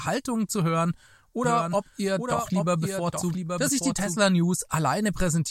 Unterhaltung zu hören oder ob ihr doch lieber bevorzugt, dass ich die Tesla News alleine präsentiere.